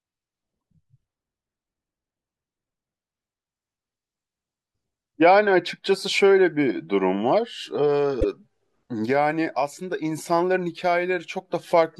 Yani açıkçası şöyle bir durum var. Ee, yani aslında insanların hikayeleri çok da farklı